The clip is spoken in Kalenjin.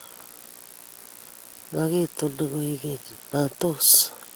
magitunin koek keny? matos?